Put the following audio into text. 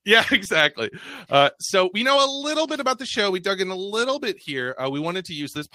Yeah, Exactly. Uh, so we know a little bit about the show. We dug in a little bit here. Uh, we wanted to use this